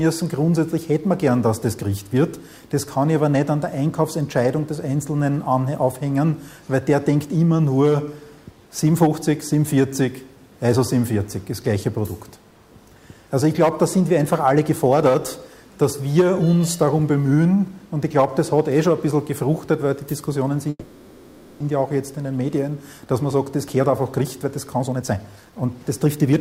müssen, grundsätzlich hätten wir gern, dass das Gericht wird. Das kann ich aber nicht an der Einkaufsentscheidung des Einzelnen aufhängen, weil der denkt immer nur 57, 47, also 47, das gleiche Produkt. Also ich glaube, da sind wir einfach alle gefordert, dass wir uns darum bemühen, und ich glaube, das hat eh schon ein bisschen gefruchtet, weil die Diskussionen sind ja auch jetzt in den Medien, dass man sagt, das kehrt einfach Gericht, weil das kann so nicht sein. Und das trifft die